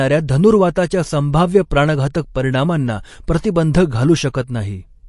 धनुर्वाताच्या संभाव्य प्राणघातक परिणामांना प्रतिबंध घालू शकत नाही.